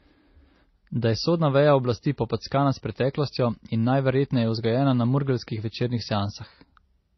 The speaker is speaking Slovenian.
Da je sodna veja oblasti popackana s preteklostjo in najverjetneje vzgojena na murgeljskih večernih seansah.